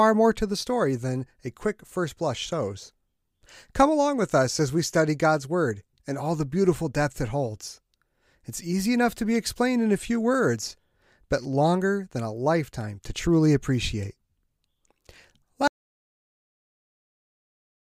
far more to the story than a quick first blush shows. Come along with us as we study God's Word and all the beautiful depth it holds. It's easy enough to be explained in a few words, but longer than a lifetime to truly appreciate. Last Bible